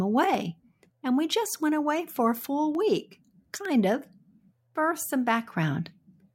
away. And we just went away for a full week, kind of. First, some background.